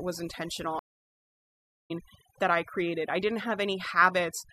was intentional. that I created. I didn't have any habits